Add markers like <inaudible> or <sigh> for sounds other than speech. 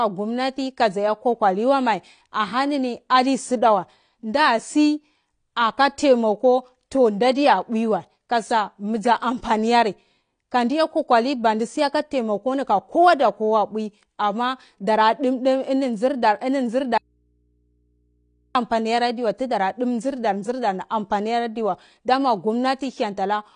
ka gumnati <unintelligible> mai inini adosi damai dasi aka temako datha uwema misa amfani kani a kogoli <unintelligible> dara habir ini tsirdar ai, dum sirdar ni dama gumnati hayata